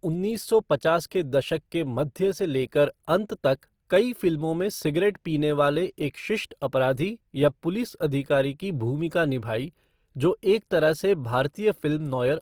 उन्नीस सौ पचास के दशक के मध्य से लेकर अंत तक कई फ़िल्मों में सिगरेट पीने वाले एक शिष्ट अपराधी या पुलिस अधिकारी की भूमिका निभाई, जो एक तरह से भारतीय फ़िल्म नोयर